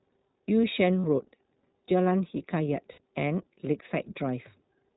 Yung Sheng Road Jalan Hikayat and Lakeside Drive